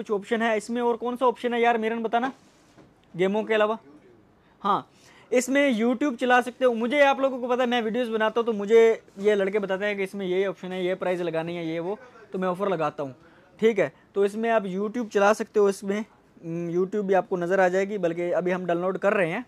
कुछ ऑप्शन है इसमें और कौन सा ऑप्शन है यार मेरन बताना गेमों के अलावा हाँ इसमें यूट्यूब चला सकते हो मुझे आप लोगों को पता है मैं वीडियोस बनाता हूँ तो मुझे ये लड़के बताते हैं कि इसमें ये ऑप्शन है ये प्राइस लगानी है ये वो तो मैं ऑफ़र लगाता हूँ ठीक है तो इसमें आप यूट्यूब चला सकते हो इसमें यूट्यूब हम्म, भी आपको नज़र आ जाएगी बल्कि अभी हम डाउनलोड कर रहे हैं